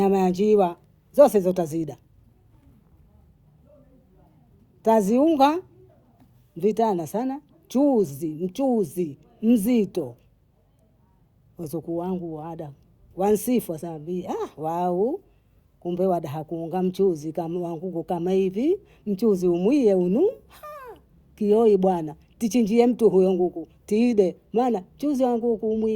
nyama ya jiwa, zese hizo ta zida, taziunga vitana sana, chuuzi mchuuzi mzito. wizokuwangu wa ada wansifu wasema bi aah waau kumbe wadaha kuunga mchuzi kamlanguku kama hivii, mchuzi umwie unuu haa!! kioi bana tichinjie mtuhu eeh nguku, tide, mama chuzi wa nguku umwie,